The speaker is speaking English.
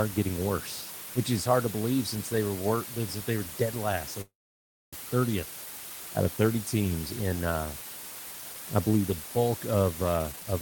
aren't getting worse, which is hard to believe since they were wor- since they were dead last, like 30th out of 30 teams in uh, I believe the bulk of uh, of